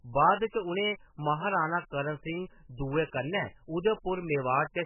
बाद इच उʼनें महाराणा कर्ण सिंह दुए कन्नै उदयपुर मेवाड़ च